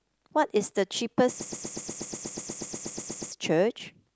what is the cheapest Church